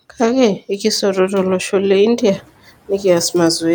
Kake ikisoto tolosho le India na nikias mazoezi.